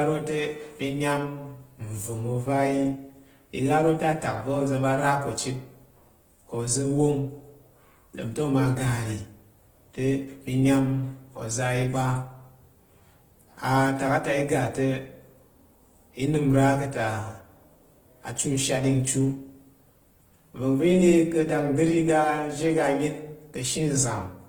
ro te mi nyan nva̱ng oza̱ ayi, iga ro te atak va̱ oza̱ ɓa ra ko chit ka̱ oza̱ wong ɗom te oma ga nri te mi nyan oza̱ ayi kpa’. Alakata i ga te t nəm nɗa ka̱ ta achu nshaɗəng chu. Nva̱ngva̱ t lye ka̱tak ndir iga zhe ga nyin ka̱she nzamte